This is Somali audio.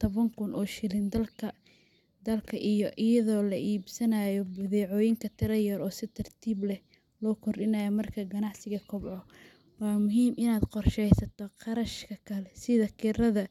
toban kun oo shilinka dalka ah, iyadoo la iibsanayo badeecooyin tiro yar ah oo si tartiib tartiib ah loo kordhiyo marka ganacsigu kobco. Waxaa muhiim ah inaad qorsheysato kharashaadka kale sida kirada,